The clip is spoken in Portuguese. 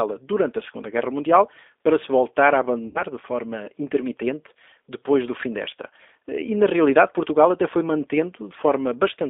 ela durante a Segunda Guerra Mundial para se voltar a abandonar de forma intermitente depois do fim desta. E na realidade, Portugal até foi mantendo de forma bastante